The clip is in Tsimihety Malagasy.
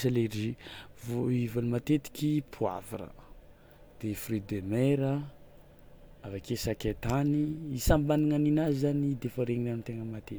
allergie vo- i voany matetiky poavra de fruits de mer a, avy ake sakay tany, samby managna ninazy zany de fao regny ihany tegna